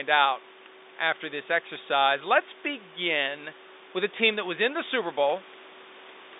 out after this exercise. Let's begin with a team that was in the Super Bowl